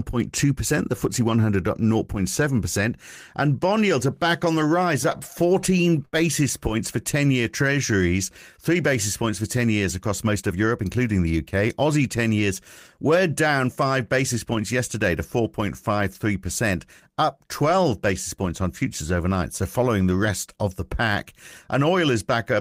1.2%, the FTSE 100 up 0.7%, and bond yields are back on on the rise, up 14 basis points for 10 year treasuries, three basis points for 10 years across most of Europe, including the UK. Aussie 10 years were down five basis points yesterday to 4.53%, up 12 basis points on futures overnight, so following the rest of the pack. And oil is back